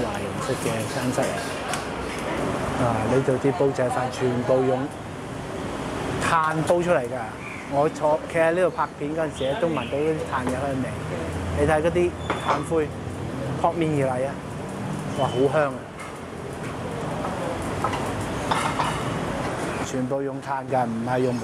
華人式嘅餐飾。啊，呢度啲煲仔飯全部用炭煲出嚟噶。我坐企喺呢度拍片嗰陣時咧，都聞到啲炭嘅香味。你睇嗰啲炭灰撲面而嚟啊！哇，好香啊！全部用炭㗎，唔係用煤